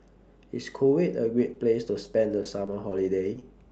IS Kuwait A Great Place to spend The Summer Holiday